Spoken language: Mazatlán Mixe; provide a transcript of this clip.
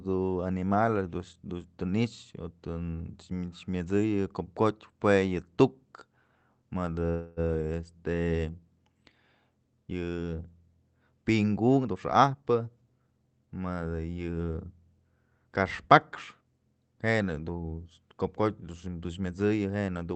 du animal du duch të ni'ix o tën myët'sëyë kopkotyë jue yë tuk madë este yë pinkun du xa'ajpë madë yë kaxpakxë je'e nadu kopkotyë xi'im myët'sëyë je'e nak